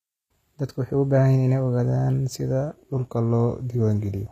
Dadku waxay u baahan yihiin inay ogaadaan sida dhulka loo diiwaangeliyo.